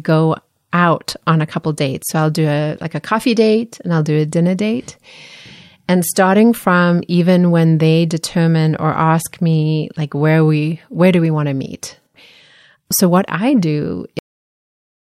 go out on a couple dates. So I'll do a like a coffee date and I'll do a dinner date. And starting from even when they determine or ask me like where we where do we want to meet? So, what I do